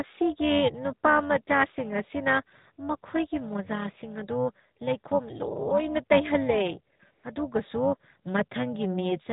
ꯃꯁꯤꯒꯤ ꯅꯨꯄꯥ ꯃꯆꯥꯁꯤꯡ ꯑꯁꯤꯅ ꯃꯈꯣꯏꯒꯤ ꯃꯣꯖꯥꯁꯤꯡ ꯑꯗꯨ ꯂꯩꯈꯣꯝ ꯂꯣꯏꯅ ꯇꯩꯍꯜꯂꯦ ꯑꯗꯨꯒꯁꯨ ꯃꯊꯪꯒꯤ ꯃꯦꯆ